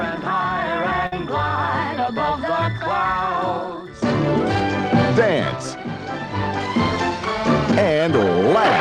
and higher and glide above the clouds. Dance. And laugh.